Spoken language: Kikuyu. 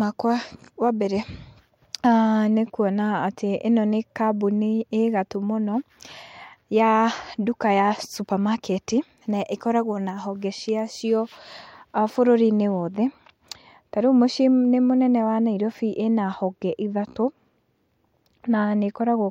makwa wambere, nĩ kuona atĩ ĩno nĩ kambuni ĩ gatũ mũno, ya nduka ya supermarket naĩkoragwo na honge cia cio bũrũri-inĩ wothe, ta rĩu mũciĩ-inĩ mũnene wa Nairobi ĩna honge ithatũ, na nĩĩkoragwo